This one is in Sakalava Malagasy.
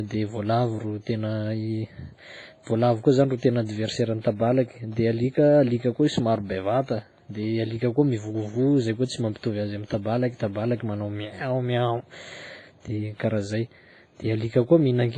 de voalavo rô tena, voalavo koa zany ro tena adversairan'ny tabalaky; de alika, alika koa somary bevata de alika koa mivovò zay kô tsy mampitovy azy amy tabalaky, tabalaky manao miaou-miaou de karaha zay, de alika koa mihinan-kena